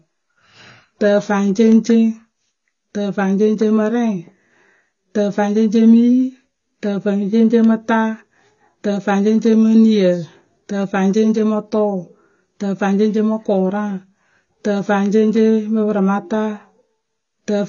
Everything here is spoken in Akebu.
tǝfaŋceŋceŋ, tǝfaŋceŋceŋ mǝ rɛŋ, tǝfaŋceŋceŋ mǝ yi, tǝfaŋceŋceŋ mǝ ta, tǝfaŋceŋceŋ mǝ niǝ, tǝfaŋceŋceŋ mǝ tʊʊ, tǝfaŋceŋceŋ mǝ kʊraŋ, tǝfaŋceŋceŋ mǝ pǝrɩmata,